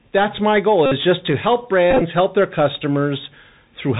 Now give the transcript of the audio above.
that's my goal is just to help brands help their customers through